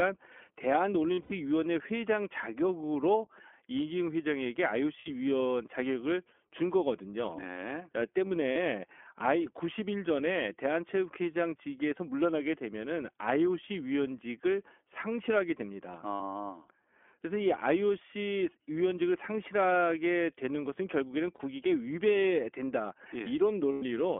대한올림픽 위원회 회장 자격으로 이기웅 회장에게 IOC 위원 자격을 준 거거든요. 네. 때문에 90일 전에 대한체육회장 직에서 물러나게 되면은 IOC 위원직을 상실하게 됩니다. 아. 그래서 이 IOC 위원직을 상실하게 되는 것은 결국에는 국익에 위배된다. 예. 이런 논리로